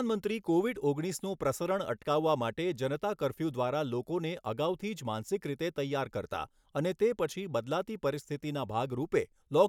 પ્રધાનમંત્રી કોવિડ ઓગણીસનું પ્રસરણ અટકાવવા માટે જનતા કર્ફ્યુ દ્વારા લોકોને અગાઉથી જ માનસિક રીતે તૈયાર કરતા અને તે પછી બદલાતી પરિસ્થિતિના ભાગરૂપે